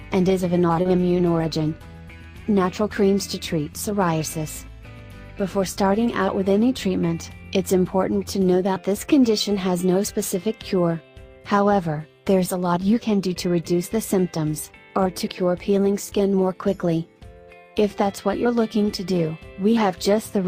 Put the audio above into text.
and is of an autoimmune origin. Natural creams to treat psoriasis. Before starting out with any treatment, it's important to know that this condition has no specific cure. However, there's a lot you can do to reduce the symptoms or to cure peeling skin more quickly. If that's what you're looking to do, we have just the